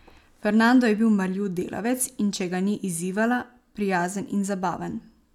Fernando je bil marljiv delavec, in če ga ni izzivala, prijazen in zabaven.